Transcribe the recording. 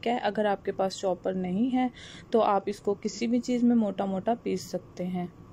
है अगर आपके पास चॉपर नहीं है तो आप इसको किसी भी चीज़ में मोटा मोटा पीस सकते हैं